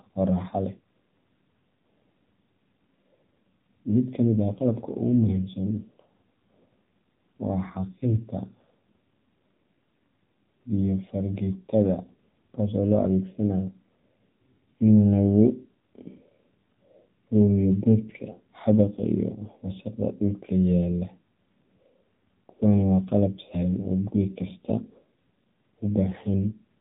oo raaxo leh. Mid ka mid ah qalabka ugu muhiimsan waa xaaqinta biyo fargeetada , kuwaas oo loo adeegsado in lagu ururiyo boodhka, xabagaha, iyo wasakhda dhulka yaalla. Kuwaani waa qalab sahlan oo guriga kasta uu u baahan